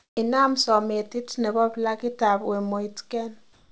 Inam sometit nebo plakitab wemoitgen